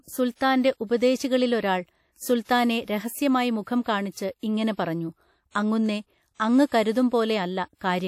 സുൽത്താൻറെ ഉപദേശികളിലൊരാൾ സുൽത്താനെ രഹസ്യമായി മുഖംകാണിച്ച് ഇങ്ങനെ പറഞ്ഞു അങ്ങുന്നേ, അങ്ങ് കരുതുംപോലെയല്ല കാര്യങ്ങൾ